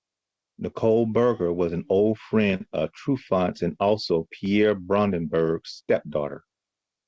Nicole Berger was an old friend of Truffaut's and also Pierre Braunberger's stepdaughter.